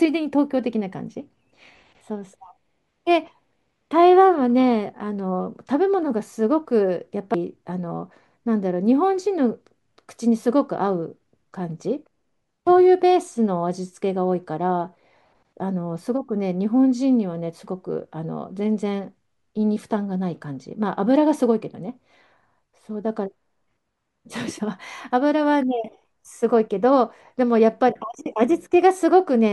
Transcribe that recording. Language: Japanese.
いでに東京的な感じ。そうそう。で台湾はね、あの食べ物がすごくやっぱりあのなんだろう日本人の口にすごく合う感じそういうベースの味付けが多いからあのすごくね日本人にはねすごくあの全然胃に負担がない感じまあ油がすごいけどねそうだから そうそう油はねすごいけどでもやっぱり味、味付けがすごくね